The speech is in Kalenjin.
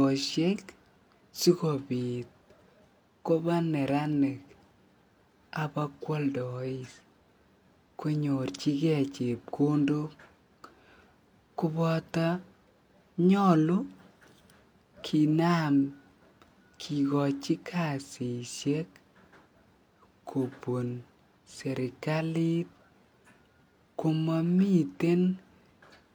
siroshek sikobit koba neranik ak ibakwaldois konyorchike chepkondok koboto nyolu kinaam kikochi kasishek kobun serikalit komomiten